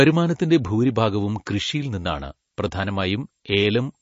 വരുമാനത്തിന്റെ ഭൂരിഭാഗവും കൃഷിയിൽ നിന്നാണ്. പ്രധാനമായും, ഏലം,